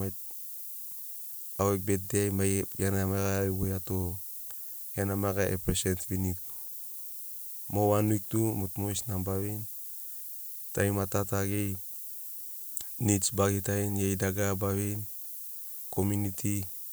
mai tu au gegu betdei ai gia na maiga e voiato gia na maiga a present viniguto mo wan wik tu mogesina mogo ba veini tarima ta ta geri neds ba gitarini geri dagara ba veini komiuniti